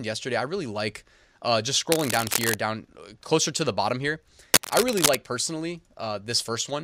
yesterday, I really like uh, just scrolling down here, down closer to the bottom here. I really like personally uh, this first one,